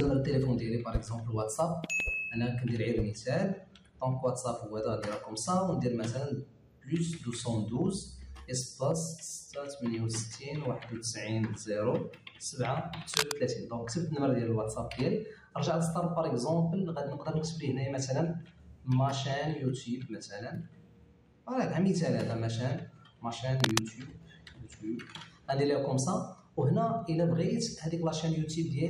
دابا التليفون ديالي باغ اكزومبل واتساب انا كندير غير مثال دونك واتساب هو هذا غادي راكم صا وندير مثلا بلوس 212 اسباس 68 91 0 7 39 دونك كتبت النمره ديال الواتساب ديالي رجعت ستار باغ اكزومبل غادي نقدر نكتب ليه هنايا مثلا ماشان يوتيوب مثلا راه مثال هذا ماشان ماشان يوتيوب يوتيوب غندير ليها كومسا وهنا الا بغيت هذيك لاشين يوتيوب